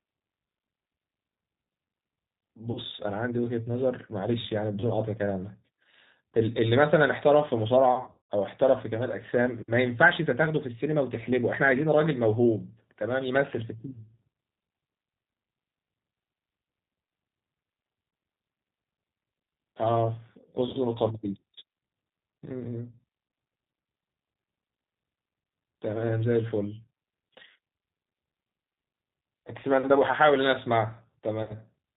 بص انا عندي وجهه نظر معلش يعني بدون قطع كلامك ال- اللي مثلا احترف في مصارعه او احترف في كمال اجسام ما ينفعش انت تاخده في السينما وتحلبه احنا عايزين راجل موهوب تمام يمثل في السينما اه اذن القرنبيط م- م. تمام زي الفل اكسبان ده هحاول ان انا اسمعها تمام